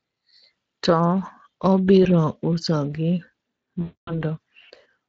to obiro uso gi